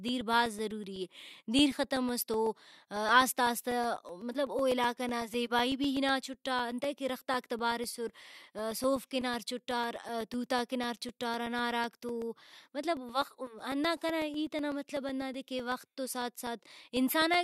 دِیر بھاز ضروری اے ۔دیر ختم مس تو آہستہ آہستہ مطلب او علاقہ نا زیبائی بھی ہنا چُٹا انتئے کہ درختاک تہ بارِسُر صوفک ہنار چُٹار توتاک ہنار چُٹاراَناراک تو مطلب (voice) ہندا کنا ہیت ئنا مطلب ہندادے کہ وخت تو ساتھ ساتھ انساناک